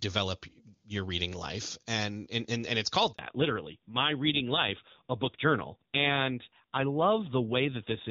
develop your reading life and, and and and it's called that literally my reading life a book journal and i love the way that this